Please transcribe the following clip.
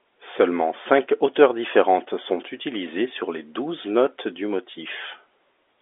Seulement cinq hauteurs différentes sont utilisées sur les douze notes du motif.